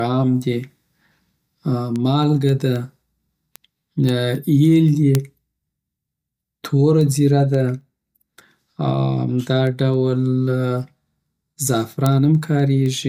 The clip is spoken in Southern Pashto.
ډیرعام دی مالګه ده ییل دی توره ځیره ده او همدا ډول زافران هم کاریږی